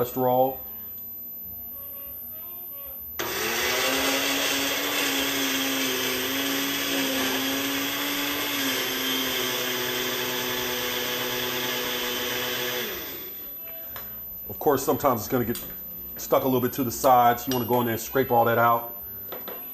cholesterol, Of course, sometimes it's gonna get stuck a little bit to the sides. You wanna go in there and scrape all that out.